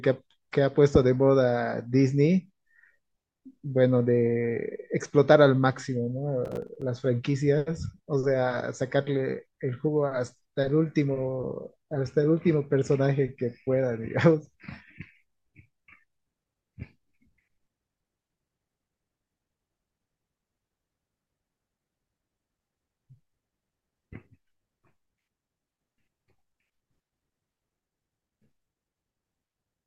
que ha, que ha puesto de moda Disney, bueno, de explotar al máximo, ¿no? Las franquicias, o sea, sacarle el jugo hasta el último, hasta el último personaje que pueda, digamos.